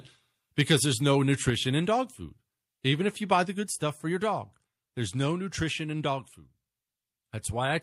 Because there's no nutrition in dog food. Even if you buy the good stuff for your dog, there's no nutrition in dog food. That's why I